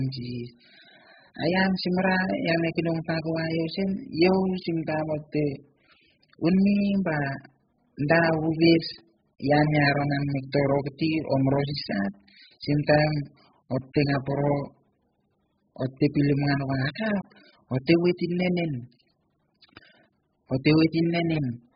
mi sisi ah ian simi ra eh kinan ah kavo iau shin iau sim taim or teun or te unmi by da vyvus yang mi puk rokati or ro sisat sim taim tem poro or te pilim ngan or te wat in ngan in.